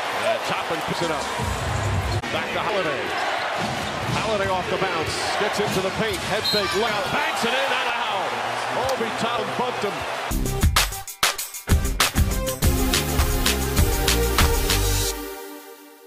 Toppin picks it up. Back to Holiday. Holiday off the bounce, gets into the paint, head fake layup, banks it in, out foul. Obi Toppin bumped him.